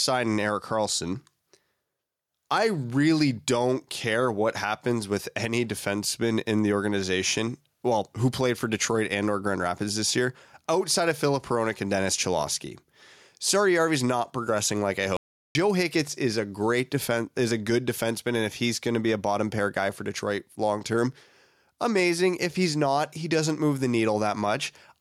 sign an Erik Karlsson, I really don't care what happens with any defenseman in the organization. Well, who played for Detroit and or Grand Rapids this year, outside of Filip Hronek and Dennis Cholowski. Sorry, Yarvi's not progressing like I hoped. Joe Hicketts is a great defense is a good defenseman, and if he's going to be a bottom pair guy for Detroit long term, amazing. If he's not, he doesn't move the needle that much.